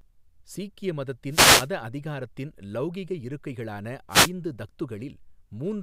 சீக்கிய மதத்தின் மத அதிகாரத்தின் லௌகிக இருக்கைகளான ஐந்து தக்த்துகளில் மூன்று